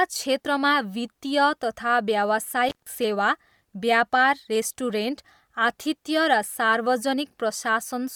क्षेत्रमा वित्तीय तथा व्यावसायिक सेवा, व्यापार, रेस्टुरेन्ट, आतिथ्य र सार्वजनिक प्रशासन